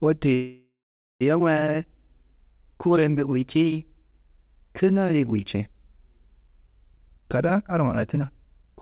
wote yammayi kurrende gulcei, kinaye gulcei, kadaaro manatina.